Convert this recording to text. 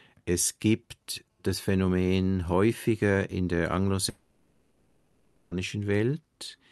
es gibt das Phänomen häufiger in der anglosächsischen romanischen Welt.